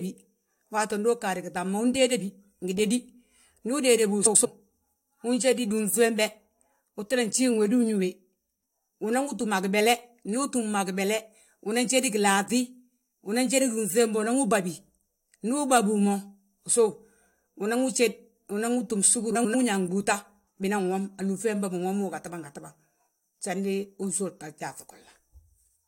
waati we ndu ugaadi mo tam ma, undéedebi ngi dadí, ndu udéedebi usów, unjédi dúŧi wembe, utinan jiiŋi wédu uñúwe. Unanwi túm a gibele, ndu utúmwi a gibele unan jédi gilaaŧí, unan jédi dúnŧi wembe unan wi babí. Ndu ubabíwi mo usów, unanwi jéd unanwi túm gsúgur, unan wi ñaa gbúuta. Binan wom alúŧi wembe, binwomwi gatiban gatiba jandi unsówulte a gyaaŧ golla.